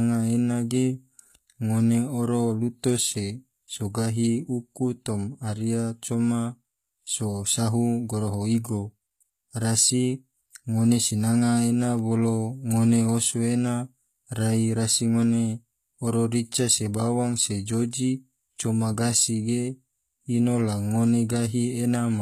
ena ge ngone oro luto se so gahi uku toma aria coma so sahu goroho igo rasi ngone sinanga ena bolo ngone osu ena rai rasi ngone oro rica se bawang se joji coma gasi ge ino la ngone gahi ena